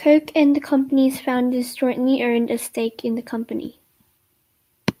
Coke and the company's founders jointly owned a stake in the company.